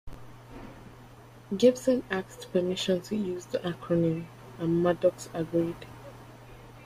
Gibson asked permission to use the acronym, and Maddox agreed.